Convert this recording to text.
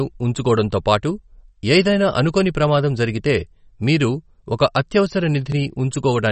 ఉంచుకోడంతో పాటు, ఏదైనా అనుకోని ప్రమాదం జరిగితే, మీరు ఒక అత్యవసర నిధిని ఉంచుకోవడానికి